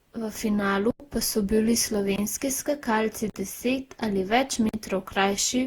V finalu pa so bili slovenski skakalci deset ali več metrov krajši,